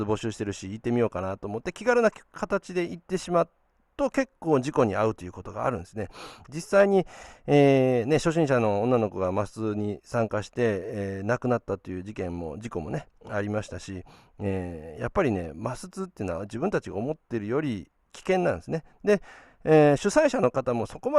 募集してるし、行ってみようかなと思って、気軽な形で行ってしまって、と結構事故に遭うということがあるんですね。実際に、えー、ね、初心者の女の子がマスに参加して、えー、亡くなったという事件も事故もねありましたし、えー、やっぱりねマスっていうのは自分たちが思ってるより危険なんですね。でえー、主催者の方もそこま